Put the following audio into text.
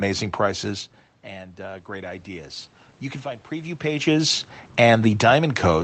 amazing prices and uh, great ideas. You can find preview pages and the diamond codes